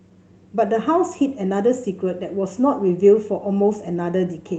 but the house hid another secret that was not revealed for almost another decade